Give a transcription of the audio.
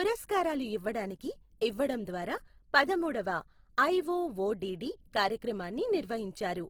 పురస్కారాలు ఇవ్వడానికి ఇవ్వడం ద్వారా పదమూడవ ఐ ఒఓడిడి కార్యక్రమాన్ని నిర్వహించారు.